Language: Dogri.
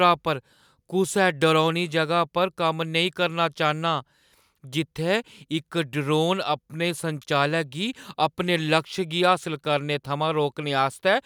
पर कुसै डरौनी जगह पर कम्म नेईं करना चाह्न्नां जित्थै इक ड्रोन अपने संचालक गी अपने लक्ष गी हासल करने थमां रोकने आस्तै